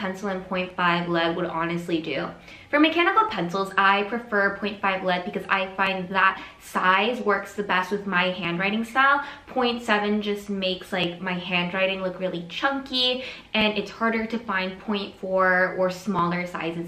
pencil in 0.5 lead would honestly do. For mechanical pencils, I prefer 0.5 lead because I find that size works the best with my handwriting style. 0.7 just makes like my handwriting look really chunky and it's harder to find 0.4 or smaller sizes